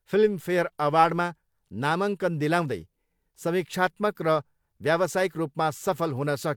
Filmfare अवार्डमा नामाङ्कन दिलाउँदै समिक्षात्मक र व्यावसायिक रूपमा सफल हुनसक्यो।